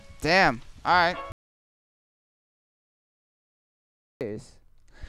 Damn. Alright. years.